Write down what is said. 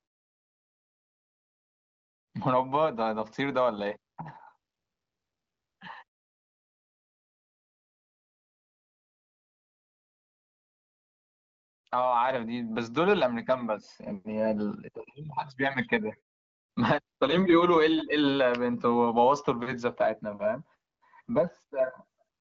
مربى ده ده فطير ده ولا ايه اه عارف دي بس دول الامريكان بس يعني ال- الإيطاليين محدش بيعمل كده ما طالعين بيقولوا ايه ال- ايه البنت وبوظتوا البيتزا بتاعتنا فاهم بس